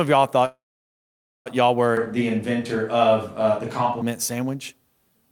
of y'all thought y'all were the inventor of uh, the compliment sandwich.